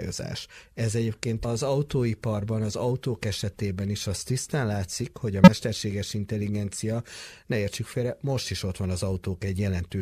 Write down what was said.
szabályozás. Ez egyébként az autóiparban, az autók esetében is azt tisztán látszik, hogy a mesterséges intelligencia ne értsük félre, most is ott van az autók egy jelentős